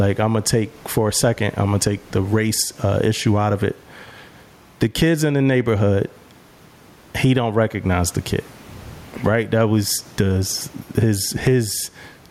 Like, I'm gonna take for a second. I'm gonna take the race uh, issue out of it. The kids in the neighborhood, he don't recognize the kid, right? That was does his his